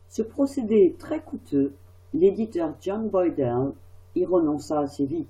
Ce procédé est très couteux, l'éditeur John Boydell y renonça assez vite.